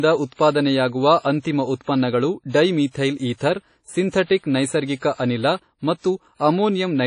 ಉತ್ಪಾದನೆಯಾಗುವ ಅಂತಿಮ ಉತ್ಪನ್ನಗಳು ಡೈ ಮೀಥೈಲ್ ಈಥರ್, ಸಿಂಥಟಿಕ್ ನೈಸರ್ಗಿಕ ಅನಿಲ ಮತ್ತು ಅಮೋನಿಯಂ